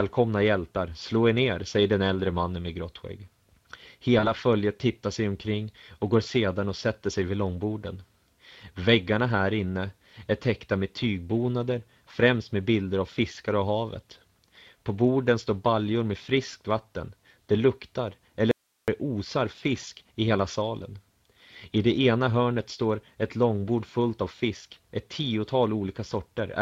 Välkomna hjältar, slå er ner, säger den äldre mannen med grått skägg. Hela följet tittar sig omkring och går sedan och sätter sig vid långborden. Väggarna här inne är täckta med tygbonader, främst med bilder av fiskar och havet. På borden står baljor med friskt vatten. Det luktar, eller osar fisk i hela salen. I det ena hörnet står ett långbord fullt av fisk, ett tiotal olika sorter,